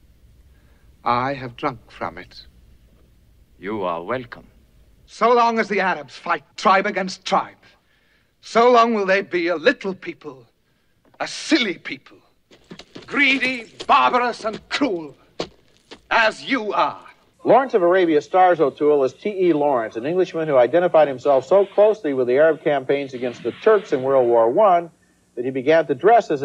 I have drunk from it. You are welcome. So long as the Arabs fight tribe against tribe, so long will they be a little people, a silly people, greedy, barbarous, and cruel, as you are. Lawrence of Arabia stars O'Toole as T.E. Lawrence, an Englishman who identified himself so closely with the Arab campaigns against the Turks in World War I that he began to dress as